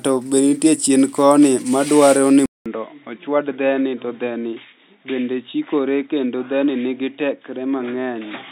be nitie chien koni madwaro ni mondo ochwad dheni to dheni bende chikore kendo dheni nigi tekre mang'eny